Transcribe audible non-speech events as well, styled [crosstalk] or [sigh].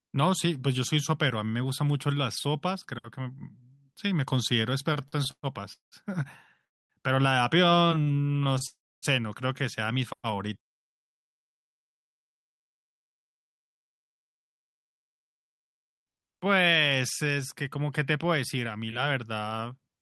No, sí, pues yo soy sopero. A mí me gustan mucho las sopas. Creo que me- sí, me considero experto en sopas. [laughs] Pero la de apio, no sé, no creo que sea mi favorita. Pues es que, como que te puedo decir? A mí, la verdad,